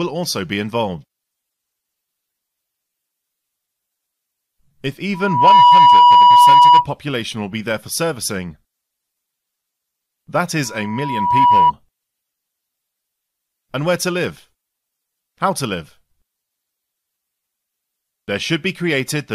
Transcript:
will also be involved. If even one hundredth of a percent of the population will be there for servicing, that is a million people. And where to live? How to live? There should be created the